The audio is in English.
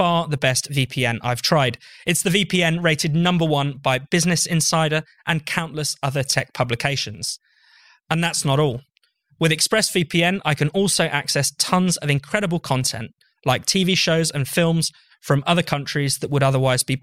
far the best VPN I've tried. It's the VPN rated number one by Business Insider and countless other tech publications. And that's not all. With ExpressVPN, I can also access tons of incredible content, like TV shows and films from other countries that would otherwise be